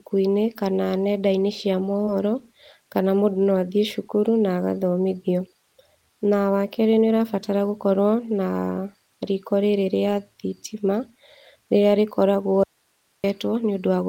mabuku-inĩ, kana nenda-inĩ cia mohoro, kana mũndũ no athiĩ cukuru na agathomithio. Na wa kerĩ nĩ ũrabatara gũkorwo na riko rĩrĩ rĩa thitima, rĩrĩa rĩkoragwo rĩthondeketwo nĩ ũndũ wa